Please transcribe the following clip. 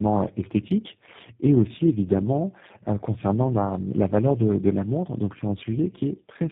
euh, esthétique et aussi évidemment euh, concernant la, valeur de la montre. Donc c'est un sujet qui est très